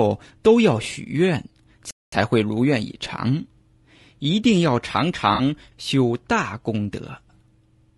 都要许愿，才会如愿以偿。一定要常常修大功德。